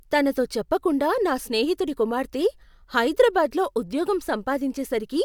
తనతో చెప్పకుండా నా స్నేహితుడి కుమార్తె హైద్రాబాదులో ఉద్యోగం సంపాదించేసరికి,